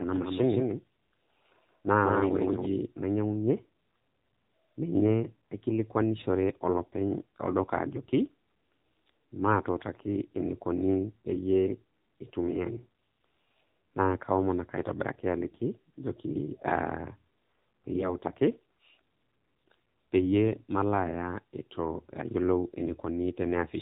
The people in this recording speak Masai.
ena mashini, na ore enewueji nainyang'unye, ninye aikilikwanishore olopeny olduka ajoki, matuutaki enikoni peyie itumiai. Na kaomon ake aitobiraki aliki ajoki, ah peyie autaki. Peyie malo aya eitu ayiolou enikoni teneesishoreki.